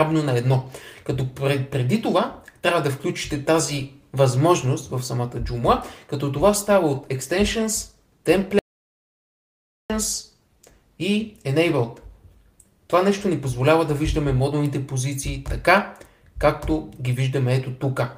равно на 1. Като преди това трябва да включите тази възможност в самата джума, като това става от Extensions, Templates, Options и Enabled. Това нещо ни позволява да виждаме модулните позиции така, както ги виждаме ето тук.